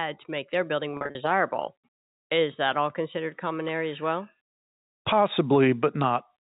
add to make their building more desirable. Is that all considered common area as well? Possibly, but not